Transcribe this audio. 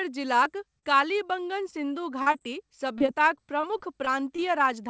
जिलाक कालीबंगन सिन्धु घाटी सभ्यताक प्रमुख प्रान्तीय राजधानी